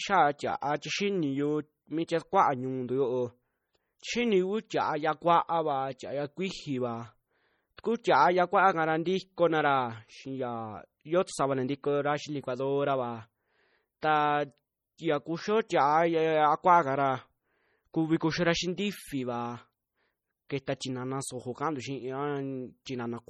xiaa tia'a tie xiiniyu mi tikee sukuaayu ñuntu yo'o, tie xiini kuu tia'a yaa'a kua'ava, tia'a yaa'a kuixiiva ta kuu tia'a yaa'a kua'a kara ntikoonara chii yaa, yoo tu savana ntikoora xii licuadorava taa ya kuxioo tia'a ya- yia'a kua'a kara kuvi kuxiora xi'i ntufiva, ketaa tinana sojo kantu xii aan tinana